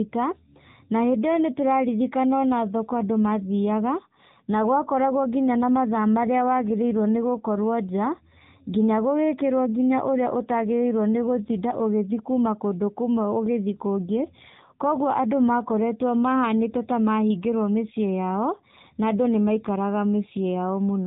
na hĩndĩ ĩyo nĩtũraririkana ona thoko andũ mathiaga, na gwakoragwo nginya na mathaa marĩa wagĩrĩirwo nĩgukorwo njaa, nginya gugĩkĩrwo nginya ũrĩa ũtagĩrĩirwo nĩ gũtinda ũgĩthii kuma kũndũ kũmwe ũgĩthiĩ kũngĩ, koguo makoretwo, mahanĩte ta mahingĩrwo mĩciĩ yao na andũ nĩmaikaraga mĩciĩ yao mũno.